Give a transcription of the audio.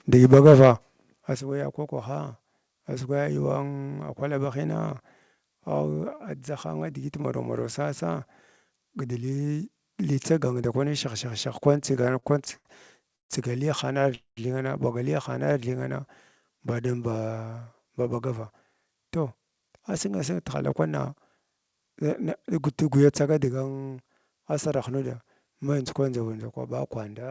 diʒi ɓagava adagwa ya kokahaa asagwa yuwa kwalabahing ah a adʒaha digit maraw maraw sa sag gid li lifsa gang ndakwan shahshaha kwan tsigan kwan tsigilyahan ar thyənan ɓaga hiyahan arthyənang ɓaɗum ba ah ɓagavs toh asirga sirg tihala kwana uh na ud wa tsaga diga in sarah nuuda mai ndʒukwandʒa wurni ɓa kwandaa